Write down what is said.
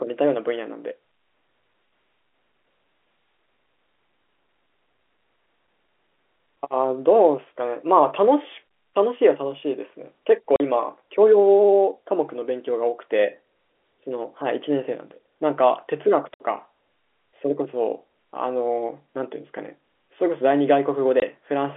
構似たような分野なんで。ああ、どうですかね。まあ楽し、楽しいは楽しいですね。結構今、教養科目の勉強が多くて、その、はい、1年生なんで。なんか哲学とか、それこそ、あの、なんていうんですかね。それこそ第二外国語でフランス